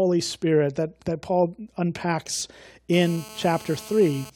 Holy Spirit that, that Paul unpacks in chapter 3.